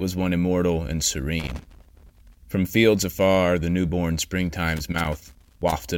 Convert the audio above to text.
was one immortal and serene. From fields afar, the newborn springtime's mouth wafted